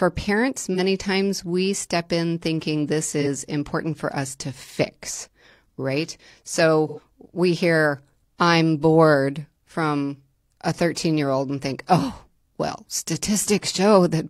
for parents, many times we step in thinking this is important for us to fix, right? So we hear, I'm bored from a 13 year old and think, oh, well, statistics show that